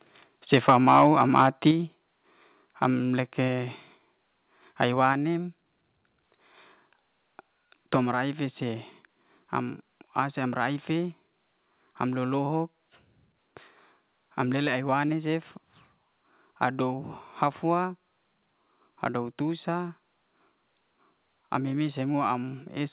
sefa mau am'ati, amleke ai wan nem tom ray fis ye am asa rai fe am lo lo ho am lele ahu'ane cef adouw hafua, hadouw tusa am mimi semua am esa